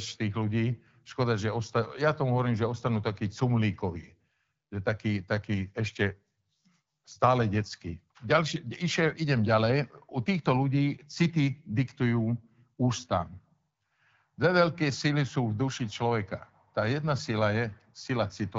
tých ľudí. Škoda, že osta- ja tomu hovorím, že ostanú takí cumlíkovi. Že taký, taký ešte stále detský. Ďalšie, idem ďalej. U týchto ľudí city diktujú ústa. Dve veľké síly sú v duši človeka. Tá jedna sila je sila citov